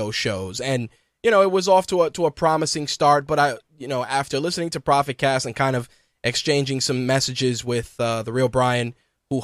shows. And, you know, it was off to a, to a promising start, but I, you know, after listening to ProfitCast and kind of exchanging some messages with uh, the real Brian, who